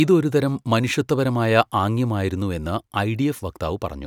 ഇത് ഒരുതരം മനുഷ്യത്വപരമായ ആംഗ്യമായിരുന്നു എന്ന് ഐഡിഎഫ് വക്താവ് പറഞ്ഞു.